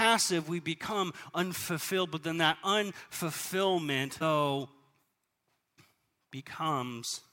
passive, we become unfulfilled, but then that unfulfillment, though, becomes